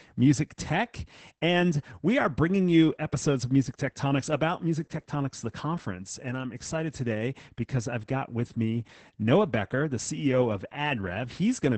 music tech, and we are bringing you episodes of Music Tectonics about Music Tectonics, the conference. And I'm excited today because I've got with me Noah Becker, the CEO of AdRev. He's going to